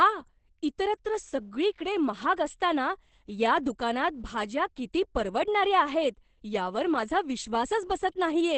इतरत्र सगळीकडे महाग असताना या दुकानात भाज्या किती परवडणाऱ्या आहेत यावर माझा विश्वासच बसत नाहीये!